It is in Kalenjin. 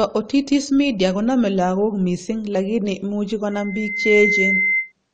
Otitis Media koname lagok missing lakini imuchi konam bik cheechen